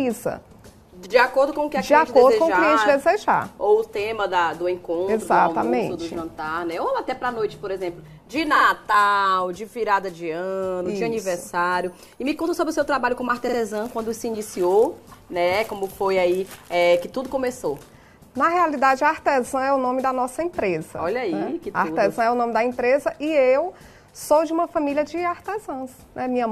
De acordo com o que a de cliente desejar. De acordo com o cliente desejar. Ou o tema da, do encontro, Exatamente. do almoço, do jantar, né? Ou até para noite, por exemplo. De Natal, de virada de ano, Isso. de aniversário. E me conta sobre o seu trabalho como artesã, quando se iniciou, né? Como foi aí é, que tudo começou. Na realidade, artesã é o nome da nossa empresa. Olha aí, né? que tudo. Artesã é o nome da empresa e eu sou de uma família de artesãs, Né? Minha